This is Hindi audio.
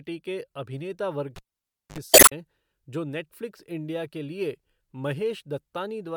सिटी के अभिनेता वर्ग हिस्सा हैं, जो नेटफ़्लिक्स इंडिया के लिए महेश दत्तानी